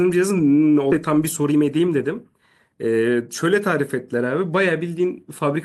cihazının olayına işte tam bir sorayım edeyim dedim. E, şöyle tarif ettiler abi. Baya bildiğin